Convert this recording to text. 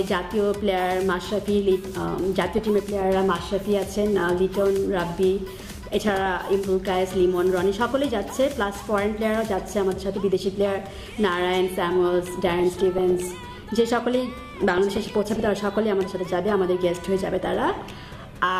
জাতীয় প্লেয়ার মাশরাফি জাতীয় টিমের প্লেয়াররা মাশরাফি আছেন লিটন রাব্বি এছাড়া ইমরুল কায়েস লিমন রনি সকলেই যাচ্ছে প্লাস ফরেন প্লেয়ারও যাচ্ছে আমার সাথে বিদেশি player Narayan Samuels Darren Stevens যে সকলেই বাংলাদেশে এসে পৌঁছাবে তারা সকলেই আমাদের সাথে যাবে আমাদের গেস্ট হয়ে যাবে তারা